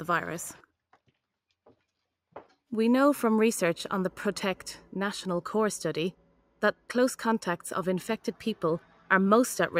virus. We know from research on the PROTECT National Core Study that close contacts of infected people are most at